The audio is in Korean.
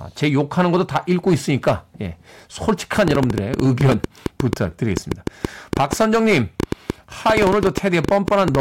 제 욕하는 것도 다 읽고 있으니까 예, 솔직한 여러분들의 의견 부탁드리겠습니다. 박선정님 하이 오늘도 테디의 뻔뻔한